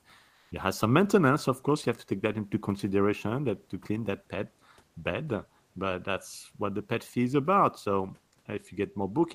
It has some maintenance, of course. You have to take that into consideration that to clean that pet bed, but that's what the pet fee is about. So if you get more